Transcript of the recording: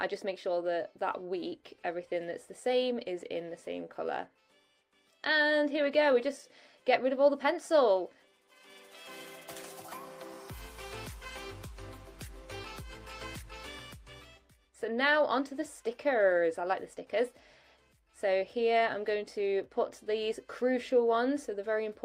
I just make sure that that week everything that's the same is in the same colour. And here we go, we just get rid of all the pencil. So now onto the stickers. I like the stickers. So here I'm going to put these crucial ones, so the very